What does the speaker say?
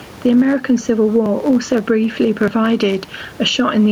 The American Civil War, also, briefly, provided a shot-in-the-arm